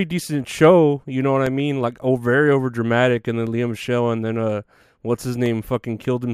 decent show, you know what I mean? Like, oh, very over dramatic. And then Liam Michelle, and then uh, what's his name fucking killed